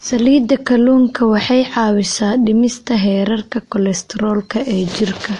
Saliidda kalluunka waxay caawisaa dhimista heerarka kolestaroolka ee jirka.